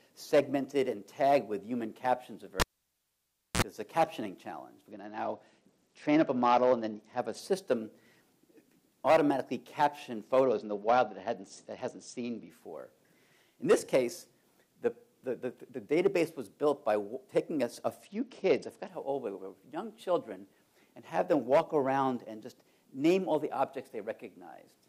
segmented and tagged with human captions of various Because it's a captioning challenge. We're going to now train up a model and then have a system automatically caption photos in the wild that, hadn't, that hasn't seen before. In this case, the, the, the, the database was built by taking us a, a few kids, I forgot how old they we were, young children, and have them walk around and just name all the objects they recognized.